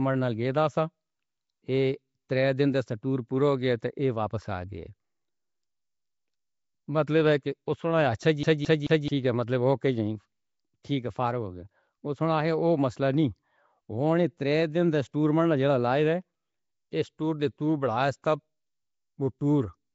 منڈل دے داسا اے تیرے دن تو اے واپس آ گئے مطلب ہے کہ اُس نے اچھا جی ٹھیک ہے مطلب اوکے ٹھیک ہے فاروق ہو گیا۔ او سنا ہے او مسلانی اونے تیرے دُوں لائی رے اے سٹور دے تو بڑا اے سب او ٹور